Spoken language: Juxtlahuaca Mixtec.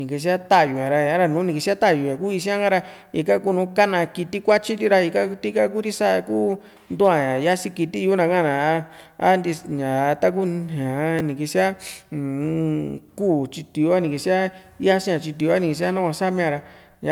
ni kisíaa ta´yu ña ra ra nùù ni kisíaa ta´yu ña kuu isía ka ra ika ku´nu ka´na kiti kuatyili ra ika kunu tika kuuri sa´a ku ntua ña yasi kiti yu´u ná kanara a taku ñaa ni kisa uu-m kuu tyiti yo a nikisíaa yasía tyitiyo a ni kisíaa nahua saa mía´ra ñaa